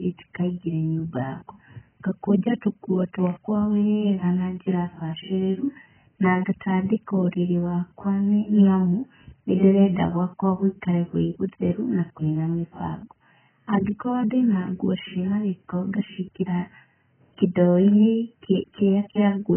gĩtikaingĩre nyũmba yakwa. Ngakũnja tũkuo twakwa wega na njĩra bacĩrĩru, na ngatandĩka ũrĩrĩ wakwa nĩamu nĩndĩrenda gwakwa gũikare gwĩ gũtheru na kwĩna mĩbango. Angĩkorwo ndĩna nguo ciĩna gĩko ngaciĩkĩra kĩndoo-inĩ kĩrĩa kĩa